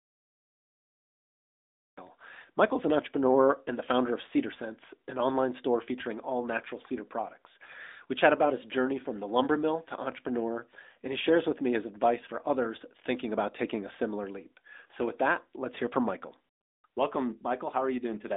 Black, Vale. Michael's an entrepreneur and the founder of Cedar Sense, an online store featuring all natural cedar products. We chat about his journey from the lumber mill to entrepreneur, and he shares with me his advice for others thinking about taking a similar leap. So, with that, let's hear from Michael. Welcome, Michael. How are you doing today?